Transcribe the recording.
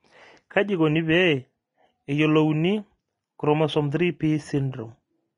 kaji eikoni pee eyiolouni chromosome 3p syndrome?